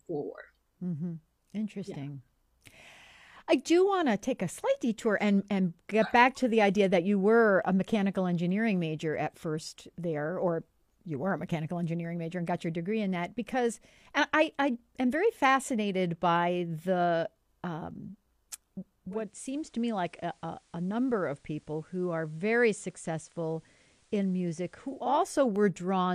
forward. Mm-hmm. Interesting. Yeah. I do want to take a slight detour and and get back to the idea that you were a mechanical engineering major at first there, or you were a mechanical engineering major and got your degree in that because I I am very fascinated by the um, what seems to me like a, a, a number of people who are very successful in music who also were drawn